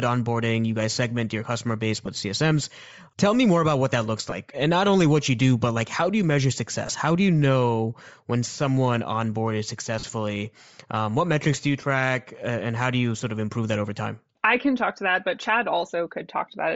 onboarding. You guys segment your customer base with CSMs. Tell me more about what that looks like. And not only what you do, but like how do you measure success? How do you know when someone onboarded successfully? Um, what metrics do you track uh, and how do you sort of improve that over time? I can talk to that, but Chad also could talk to that